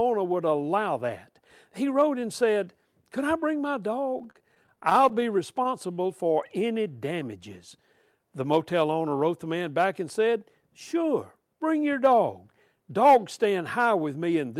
owner would allow that. He wrote and said, Could I bring my dog? I'll be responsible for any damages. The motel owner wrote the man back and said, Sure, bring your dog. Dogs stand high with me in